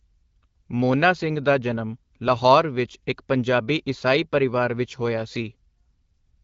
ਮੋਨਾ ਸਿੰਘ ਦਾ ਜਨਮ ਲਾਹੌਰ ਵਿੱਚ ਇੱਕ ਪੰਜਾਬੀ ਈਸਾਈ ਪਰਿਵਾਰ ਵਿੱਚ ਹੋਇਆ ਸੀ।